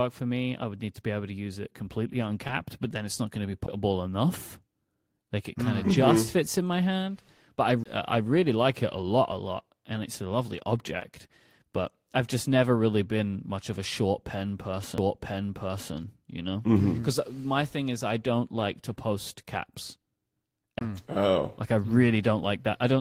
for me, I would need to be able to use it completely uncapped, but then it's not going to be pocketable enough. Like it kind of mm-hmm. just fits in my hand, but I uh, I really like it a lot, a lot, and it's a lovely object. But I've just never really been much of a short pen person, you know, mm-hmm. because mm-hmm. my thing is I don't like to post caps Mm. Oh, like I really don't like that. I don't